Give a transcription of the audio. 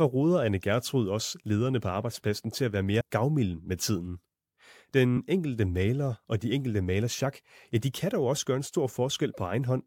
råder Anne Gertrud også lederne på arbejdspladsen til at være mere gavmilde med tiden. Den enkelte maler og de enkelte malerschak, ja, de kan dog også gøre en stor forskel på egen hånd,